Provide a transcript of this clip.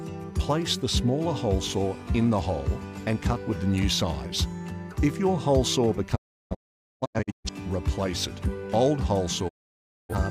Place the smaller hole saw in the hole and cut with the new size. If your hole saw becomes blunt or damaged, replace it. Old hole saws harder